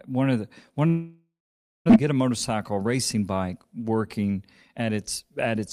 one of the one you get a motorcycle racing bike working at its at its